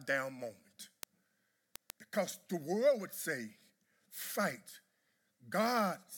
down moment. Because the world would say, fight. God